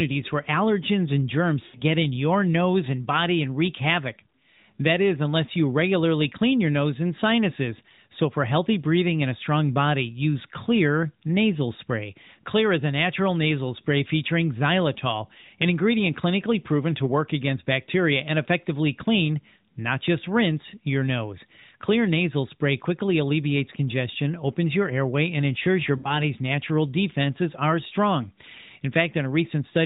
for allergens and germs get in your nose and body and wreak havoc. That is, unless you regularly clean your nose and sinuses. So, for healthy breathing and a strong body, use Xlear Nasal Spray. Xlear is a natural nasal spray featuring xylitol, an ingredient clinically proven to work against bacteria and effectively clean not just rinse your nose. Xlear nasal spray quickly alleviates congestion, opens your airway, and ensures your body's natural defenses are strong. In fact, in a recent study,